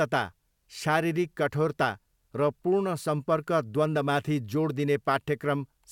शारीरिक कठोरता र पूर्ण सम्पर्क द्वन्द्वमाथि जोड दिने पाठ्यक्रम